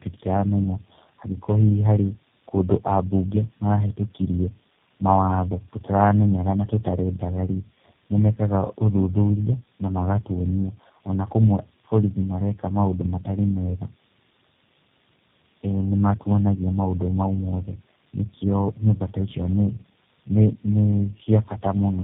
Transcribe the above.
tũtiramenya. Angĩkorwo hihi harĩ kũndũ abunge marahĩtũkirie mawatho tũtaramenyaga na tũtarendaga rĩ, nĩ mekaga ũthuthuria na magatuonia. Ona kũmwe borithi mareka maũndũ matarĩ mega nĩ matuonagia maũndũ mau mothe. Nĩkĩo nyũmba ta icio nĩ cia